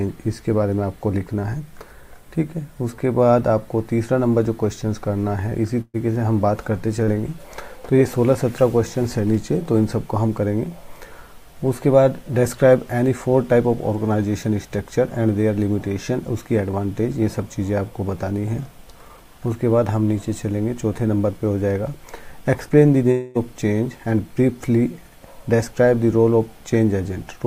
इसके बारे में आपको लिखना है ठीक है उसके बाद आपको तीसरा नंबर जो क्वेश्चंस करना है इसी तरीके से हम बात करते चलेंगे तो ये सोलह सत्रह क्वेश्चन है नीचे तो इन सबको हम करेंगे उसके बाद describe any four type of organisation structure and their limitation उसकी एडवांटेज ये सब चीज़ें आपको बतानी है उसके बाद हम नीचे चलेंगे चौथे नंबर पे हो जाएगा explain the of change and briefly describe the role of change agent